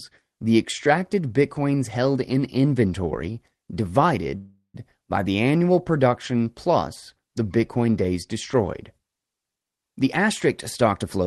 the extracted Bitcoins held in inventory divided by the annual production plus the Bitcoin days destroyed. The asterisk stock to flow